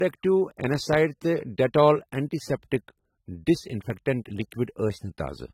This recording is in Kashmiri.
اٮ۪کٹِِو اٮ۪نٛایسِڈ تہٕ Dettol antiseptic disinfectant liquid ٲس نہٕ تازٕ۔